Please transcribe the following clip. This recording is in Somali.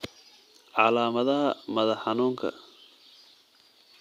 Calaamadaha madax xanuunka